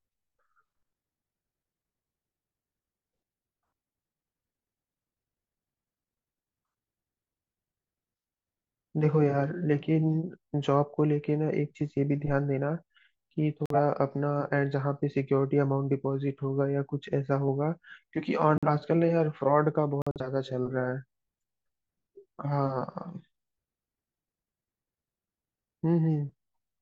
देखो यार लेकिन जॉब को लेके ना एक चीज ये भी ध्यान देना कि थोड़ा अपना एंड जहाँ पे सिक्योरिटी अमाउंट डिपॉजिट होगा या कुछ ऐसा होगा क्योंकि ऑन आजकल ना यार फ्रॉड का बहुत ज्यादा चल रहा है हाँ हम्म हम्म